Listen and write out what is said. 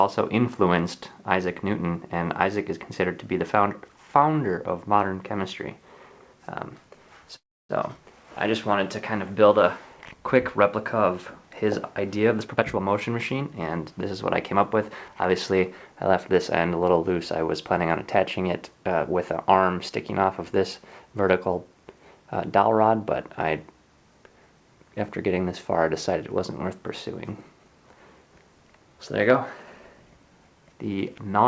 also influenced Isaac Newton, and Isaac is considered to be the found, founder of modern chemistry. Um, so I just wanted to kind of build a quick replica of his idea of this perpetual motion machine, and this is what I came up with. Obviously, I left this end a little loose. I was planning on attaching it uh, with an arm sticking off of this vertical uh, dowel rod, but I, after getting this far, I decided it wasn't worth pursuing. So there you go. The